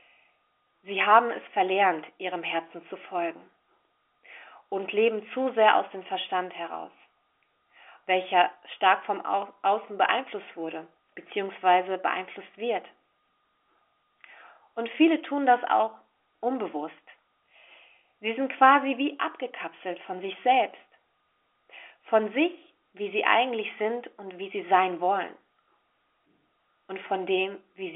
Sie haben es verlernt, ihrem Herzen zu folgen und leben zu sehr aus dem Verstand heraus, welcher stark vom Au Außen beeinflusst wurde bzw. beeinflusst wird. Und viele tun das auch unbewusst. Sie sind quasi wie abgekapselt von sich selbst, von sich, wie sie eigentlich sind und wie sie sein wollen und von dem, wie